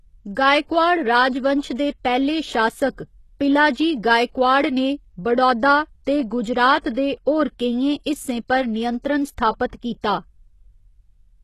गायकवाड़ राजवंश दे पैह्‌ले शासक पिलाजी गायकवाड़ ने बड़ौदा ते गुजरात दे होर केइयें हिस्सें पर नियंत्रण स्थापत कीता।